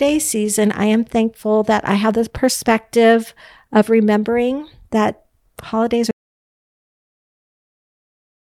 season, I am thankful that I have this perspective of remembering that holidays are